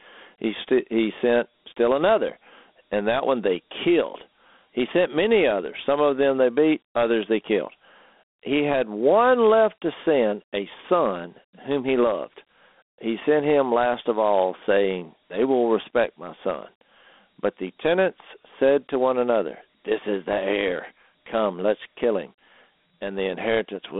he, st- he sent still another, and that one they killed. He sent many others. Some of them they beat, others they killed. He had one left to send, a son whom he loved. He sent him last of all, saying, They will respect my son. But the tenants said to one another, This is the heir. Come, let's kill him, and the inheritance will